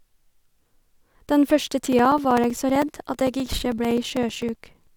Den første tida var eg så redd at eg ikkje blei sjøsjuk.